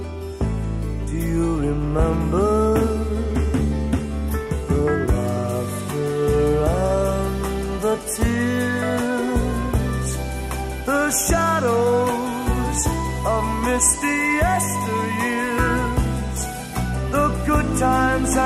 do you remember? the shadows of misty yesteryears. The good times